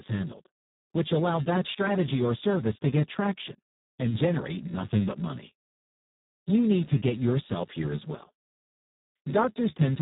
handled, which allowed that strategy or service to get traction and generate nothing but money. You need to get yourself here as well. Doctors tend to